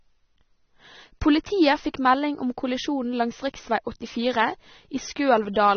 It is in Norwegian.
Politiet fikk melding om kollisjonen langs riksvei 84 i Skøelvdalen